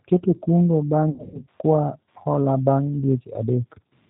keto kungo bang'e ikwa hola bang' dweche adek